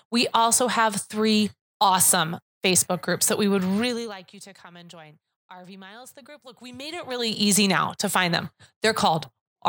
We also have three awesome Facebook groups that we would really like you to come and join. RV Miles, the group. Look, we made it really easy now to find them. They're called